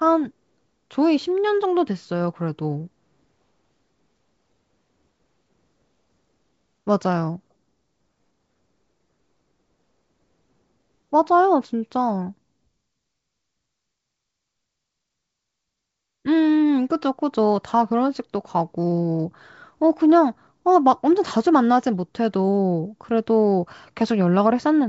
한, 저희 10년 정도 됐어요, 그래도. 맞아요. 맞아요, 진짜. 음, 그죠, 그죠. 다 결혼식도 가고. 어, 그냥, 어, 막 엄청 자주 만나진 못해도, 그래도 계속 연락을